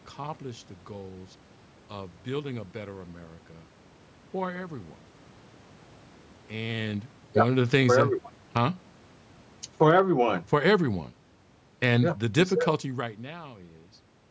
accomplish the goals of building a better america for everyone and one of the things, that, huh? For everyone. For everyone. And the difficulty right now is